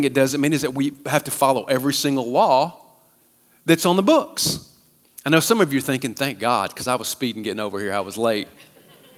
it doesn't mean is that we have to follow every single law that's on the books. I know some of you are thinking, Thank God, because I was speeding getting over here, I was late.